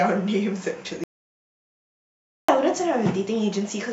our names actually lah wouldn't sign up with dating agency cause that